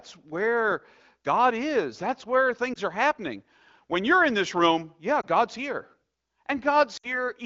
where God is. That's where things are happening. When you're in this room, yeah, God's here. And God's here